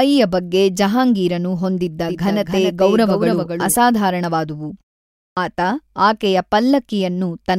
ತಾಯಿಯ ಬಗ್ಗೆ ಜಹಾಂಗೀರನು ಹೊಂದಿದ್ದ ಘನತೆ- ಗೌರವಗಳು ಅಸಾಧಾರಣವಾದುವು, ಆತ ಆಕೆಯ ಪಲ್ಲಕ್ಕಿಯನ್ನು ತನ್ನ